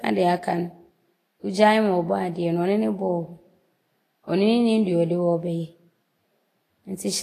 deɛ aka no, wogyaa ma Ɔbɔadeɛ no. Ɔno ne bɔɔ wo. Ɔno ne nim deɛ Ɔde wo ɔɔbɛyɛ nti